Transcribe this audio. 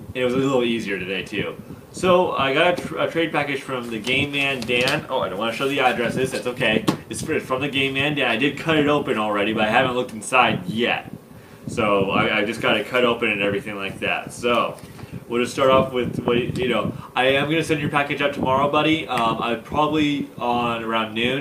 it was a little easier today too. So I got a, tr a, trade package from the Game Man Dan. Oh, I don't want to show the addresses. That's okay. It's from the Game Man Dan. I did cut it open already, but I haven't looked inside yet. So I, I just got it cut open and everything like that. So we'll just start off with what you know. I am gonna send your package out tomorrow, buddy. Um, I probably on around noon,